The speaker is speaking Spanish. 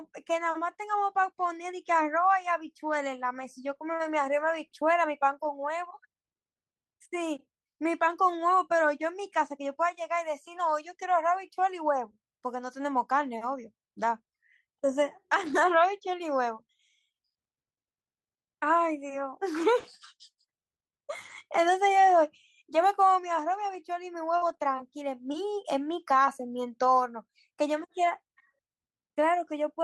que nada más tengamos para poner y que arroz y habichuelas en la mesa. Y Yo como mi arroz, y mi habichuela, mi pan con huevo. Sí, mi pan con huevo, pero yo en mi casa, que yo pueda llegar y decir, no, hoy yo quiero arroz, habichuela y huevo. Porque no tenemos carne, obvio, da. Entonces, arroz, habichuela y huevo. Ay, Dios. Entonces yo digo, yo me como mi arroz, mi habichuela y mi huevo tranquilo en mi, en mi casa, en mi entorno. Que yo me quiera, claro que yo pueda